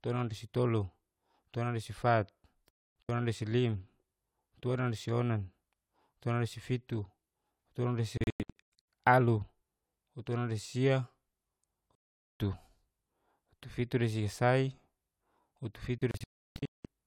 utuonanresitolu. utuonanresifat. utuonanresilim. utuonanrasionan, utuonanresifitu, utuonanresi alu, utuonanresisia, utufituresikasai, utufituresiroti,